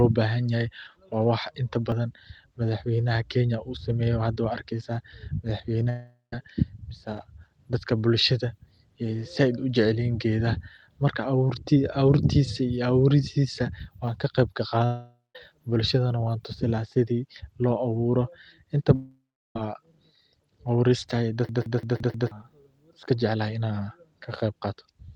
yihiin, waa wax inta badan madax weynaha uu sameeyo, abuuristissa wan ka qeyb qaadan waana iska jeclahay.